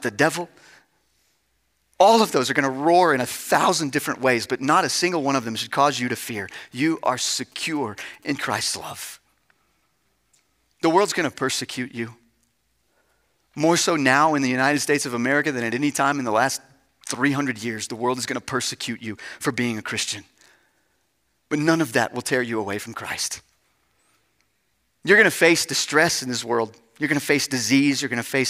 the devil. All of those are going to roar in a thousand different ways, but not a single one of them should cause you to fear. You are secure in Christ's love. The world's going to persecute you. More so now in the United States of America than at any time in the last 300 years, the world is going to persecute you for being a Christian. But none of that will tear you away from Christ. You're going to face distress in this world. You're going to face disease. You're going to face